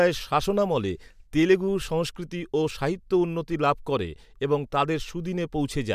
শাসনামলে, তেলেগু সংস্কৃতি ও সাহিত্য উন্নতি লাভ করে এবং তাদের সুদিনে পৌঁছে